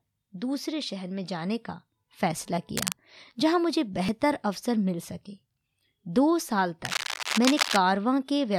दूसरे शहर में जाने का फैसला किया जहां मुझे बेहतर अवसर मिल सके दो साल तक मैंने कारवां के